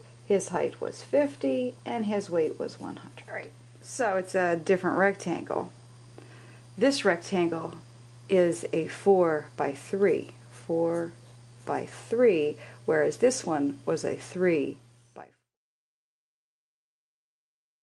his height was 50, and his weight was 100. All right, so it's a different rectangle. This rectangle is a 4 by 3, 4 by 3, whereas this one was a 3 by 4, 3